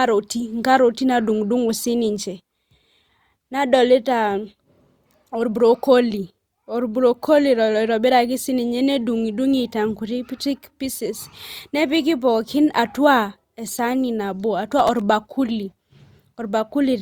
nkaroti nadungdungo sininche, nadolta orbrocoli lotobiraki nedungdungi aitaa nkutitik piecesi nepiki pookin atua esaani nabo nepiki pookin atua orbakuli ,orbakuli